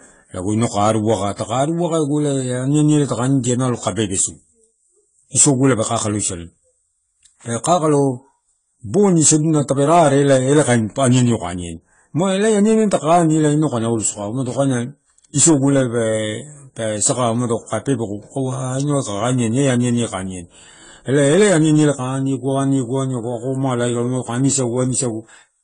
Lago inau aru uwaka, taka aru uwaka ege elai ia aniani ela taka anidia nalo kaka bebesu. Isogu ela pe kaka, kalosala. Pekakalo boni sodina are tape elai kain aniani kai aniani. Ma elai ia aniani taka ani ma? Elai inau kai naulo saka umado kaina isogu pe saka umado kaka pepeko ah iaau aika kai aniani eh ia aniani eh aika aniani. Elai aniani ela kai aniegu aniegu, aniegu akomala aika ma kai anisagu, anisagu